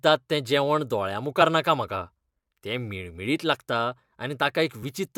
दितात तें जेवण दोळ्यांमुखार नाका म्हाका. तें मिळमिळीत लागता आनी ताका एक विचित्र